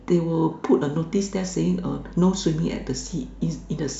they will put a notice there saying uh no swimming at the sea in in the